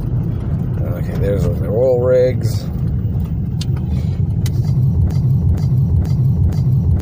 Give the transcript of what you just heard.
There's the oil rigs.